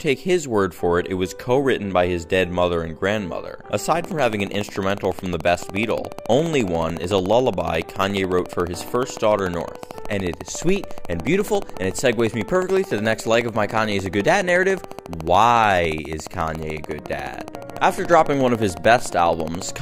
take his word for it, it was co written by his dead mother and grandmother. Aside from having an instrumental from the best Beatle, only one is a lullaby Kanye wrote for his first daughter, North and it is sweet and beautiful, and it segues me perfectly to the next leg of my Kanye is a good dad narrative. Why is Kanye a good dad? After dropping one of his best albums,